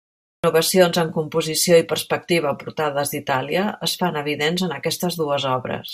innovacions en composició i perspectiva portades d'Itàlia es fan evidents en aquestes dues obres.